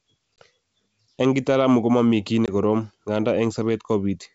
"Eng' kitaalamu komamii kiy ne korom, nganda eng sobet kobiti."